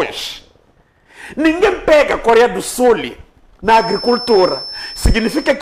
Hoje, Ninguém pega a Coreia do Sul na agricultura. Significa que